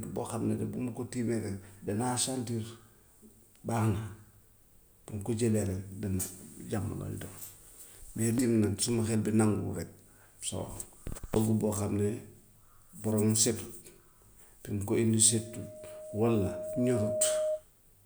boo xam ne rek bu ma ko tiimee rek danaa sentir baax na, bu ma ko jëlee rek dana jàmm lay doon, mais tamit nag suma xel bi nanguwul rek so togg boo xam ne boromam setut, fi mu ko indi setut, walla ñorut,